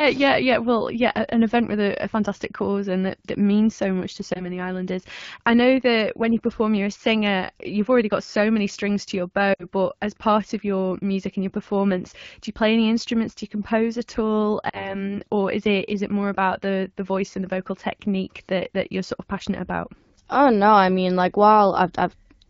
yeah, yeah. Well, yeah, an event with a, a, fantastic cause and that, that means so much to so islanders. I know that when you perform, you're a singer, you've already got so many strings to your bow, but as part of your music and your performance, do you play any instruments? Do you compose at all? Um, or is it is it more about the, the voice and the vocal technique that, that you're sort of passionate about? Oh, no. I mean, like, while I've, I've